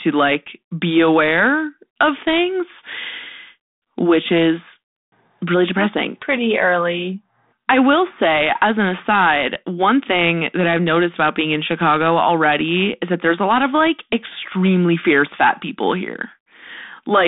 to like be aware of things, which is really depressing. Pretty early. I will say, as an aside, one thing that I've noticed about being in Chicago already is that there's a lot of like extremely fierce fat people here.